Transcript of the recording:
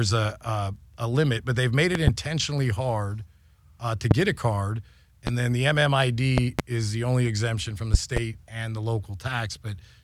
a, a, a limit. But they've made it intentionally hard uh, to get a card and then the MMID is the only exemption from the state and the local tax. But